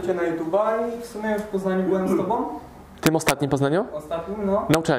Ciebie na YouTube, i w sumie w Poznaniu byłem z Tobą. Tym ostatnim Poznaniu? Ostatnim, no. Na uczelni,